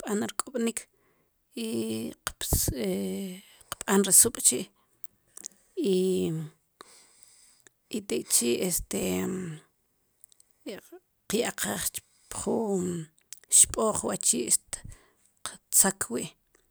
qb'an rk'ob'nik i qb'an ri sub' chi i tek'chi' este qya'qaj pju xb'oj wachi' tiktzak wi'